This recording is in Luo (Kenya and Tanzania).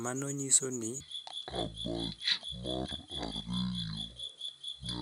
Mano nyiso ni abach mar ariyo